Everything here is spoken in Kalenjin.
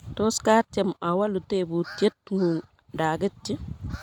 Tos katyem awolu tebutyet ng'ung' nda aketyi?